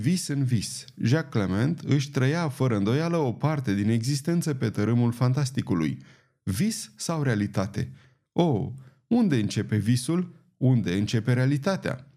vis în vis, Jacques Clement își trăia fără îndoială o parte din existență pe tărâmul fantasticului. Vis sau realitate? O, oh, unde începe visul unde începe realitatea.